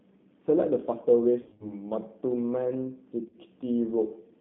select the fastest way to Muthuraman Chetty Road